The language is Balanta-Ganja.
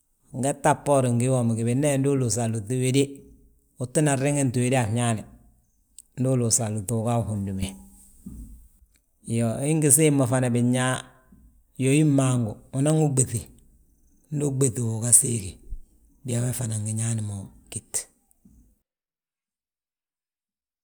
ngete a bboorin gii womi gi, binan yaa ndu uluusa alúŧi, wéde; Utinan riŋinti wéde a fnñaane, ndu uluusi alúŧi ugaa wi hundume; Iyoo, ingi siim mo fana binyaa, yóyi maangu unan ɓéŧi. Ndu uɓéŧi wi uga siigi, biyaa we fana ngi ñaani mo ggít.